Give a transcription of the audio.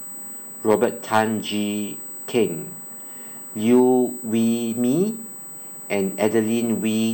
Robert Tan Jee Keng Liew Wee Mee and Adelene Wee